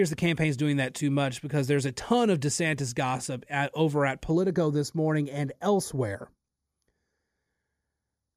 the campaign's doing that too much because there's a ton of DeSantis gossip at, over at Politico this morning and elsewhere.